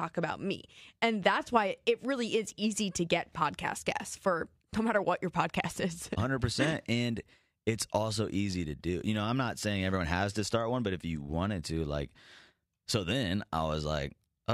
talk about me. And that's why it really is easy to get podcast guests for no matter what your podcast is. 100%. And it's also easy to do. You know, I'm not saying everyone has to start one, but if you wanted to, like, so then I was like, oh,